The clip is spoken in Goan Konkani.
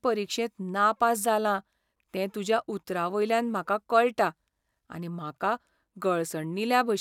परिक्षेंत नापास जालां तें तुज्या उतरांवयल्यान म्हाका कळटा आनी म्हाका गळसणिल्ल्याभशेन